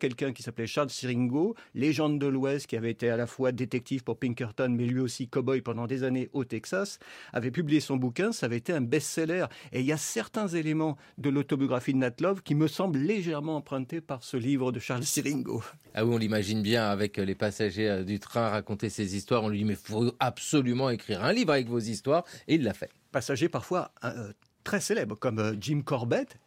quelqu'un qui s'appelait Charles Siringo, légende de l'Ouest, qui avait été à la fois détective pour Pinkerton, mais lui aussi cowboy pendant des années au Texas, avait publié son bouquin, ça avait été un best-seller. Et il y a certains éléments de l'autobiographie de Nat Love qui me semblent légèrement empruntés par ce livre de Charles Siringo. Ah oui, on l'imagine bien avec les passagers du train raconter ces histoires. Il dit mais faut absolument écrire un livre avec vos histoires. Et il l'a fait. Passager parfois euh, très célèbre, comme euh, Jim Corbett